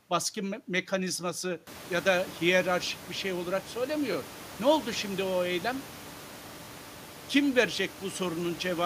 baskı mekanizması ya da hiyerarşik bir şey olarak söylemiyorum. Ne oldu şimdi o eylem? Kim verecek bu sorunun